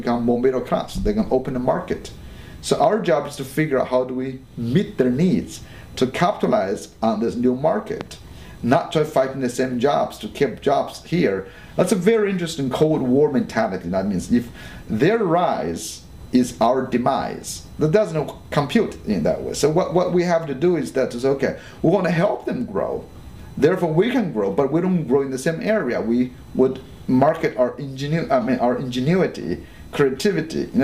become more middle class. They're going to open the market so our job is to figure out how do we meet their needs to capitalize on this new market, not just fighting the same jobs to keep jobs here. That's a very interesting Cold War mentality. That means if their rise is our demise, that doesn't compute in that way. So what, what we have to do is that is okay, we want to help them grow. Therefore, we can grow, but we don't grow in the same area. We would market our, ingenu- I mean, our ingenuity, creativity in